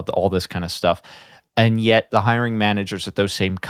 all this kind of stuff. And yet the hiring managers at those same